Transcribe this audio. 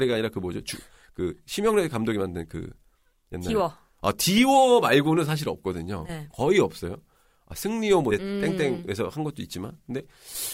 가리가 아니라 그 뭐죠? 주, 그 심영래 감독이 만든 그 옛날 디워. 아, 디워 말고는 사실 없거든요. 네. 거의 없어요. 아, 승리요 뭐 음. 땡땡에서 한 것도 있지만 근데